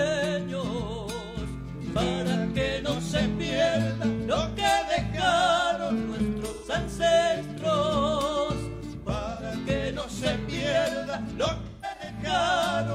para que no se pierda lo que